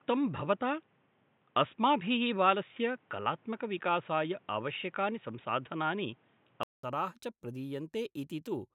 भवता? अस्माभिः बालस्य कलात्मकविकासाय आवश्यकानि संसाधनानि अवसराः च प्रदीयन्ते इति तु